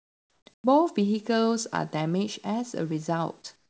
both vehicles were damaged as a result